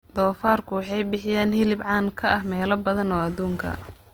Doofaarku waxay bixiyaan hilib caan ka ah meelo badan oo adduunka ah.